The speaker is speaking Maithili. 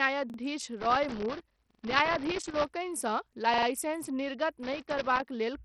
न्यायाधीश रॉय मूर, न्यायाधीशलोकनिसँ, लाइसेन्स निर्गत नहि करबाक लेल